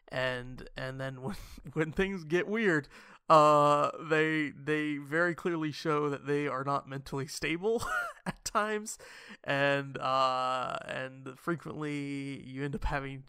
and and then when when things get weird, uh, they they very clearly show that they are not mentally stable at times, and uh, and frequently you end up having